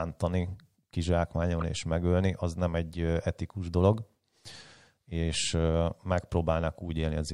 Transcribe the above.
bántani, kizsákmányolni és megölni, az nem egy etikus dolog, és megpróbálnak úgy élni az